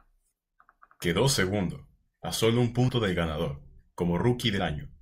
Quedó segundo, a sólo un punto del ganador, como Rookie del Año.